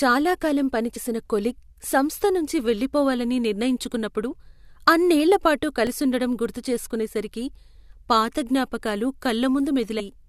చాలాకాలం పనిచేసిన కొలీగ్ సంస్థ నుంచి వెళ్ళిపోవాలని నిర్ణయించుకున్నప్పుడు, అన్నేళ్ళ పాటు కలుసుండటం గుర్తుచేసుకునేసరికి, పాత జ్ఞాపకాలు కళ్ళ ముందు మెదిలాయి.